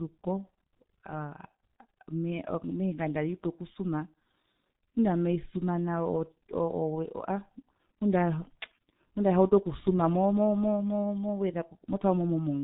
mezuko mehee ngayeutu okusuma ngunda amaisuma nao oo oo oweza aaaa ngunda aihiyauta okusuma mo mo mo weza motwamo mongwa